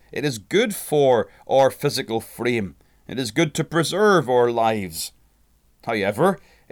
it is good for our physical frame. It is good to preserve our lives. However,